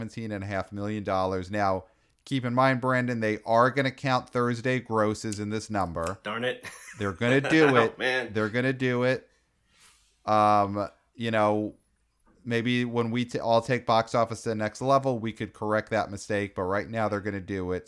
$17.5 million? Now, keep in mind, Brandon, they are gonna count Thursday grosses in this number. Darn it. They're gonna do oh, it. oh, man. They're gonna do it. Um, you know, maybe when we t- all take box office to the next level, we could correct that mistake. But right now, they're going to do it.